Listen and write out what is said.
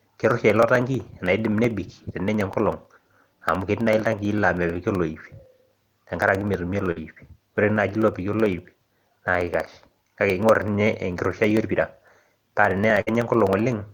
,keirusha ilo tanki enaidim nebik tenenya enkolong. Amu ketii naaji iltanki laa mepiki oloip tenkaraki metumi oloip, ore naaji ilo opiki oloip naa kikash kake ingor ninye enkirushai orpira paa tenaa kenya enkolong oleng